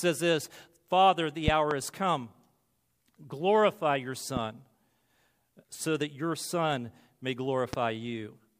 says this Father, the hour has come. Glorify your Son, so that your Son may glorify you.